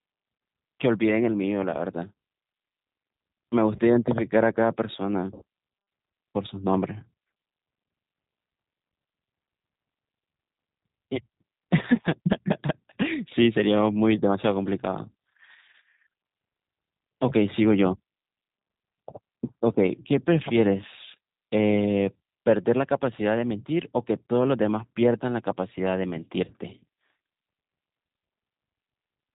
que olviden el mío, la verdad. Me gusta identificar a cada persona por sus nombres. Sí, sería muy demasiado complicado. Ok, sigo yo. Ok, ¿qué prefieres? Eh, ¿perder la capacidad de mentir o que todos los demás pierdan la capacidad de mentirte?